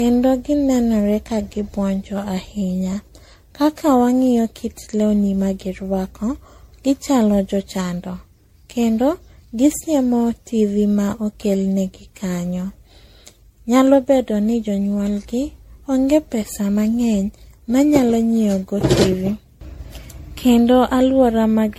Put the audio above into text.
kendo ginenore ka giuonjo ahinya kaka wangiyo kit lewni magi ruako gichalo jo chando kendo gisiemo tv ma okel ne gi kanyo. Nyalo bedo ni jonyuol gi ong'e pesa mang'eny manyalo ngiewo go tv kendo aluora magi